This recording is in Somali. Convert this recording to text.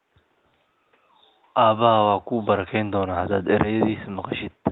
Aabbahaa waa ku barakayn doonaa haddaad erayadiisa maqashid.